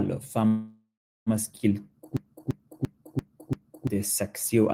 famas kiel de Saksio-Anhalto